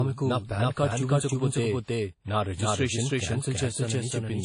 ఆమెకు నా PAN card చూపించకపోతే నా రిజిస్ట్రేషన్ క్యాన్సిల్ చేస్తానని